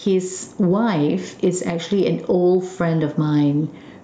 his wife is actually an old friend of mine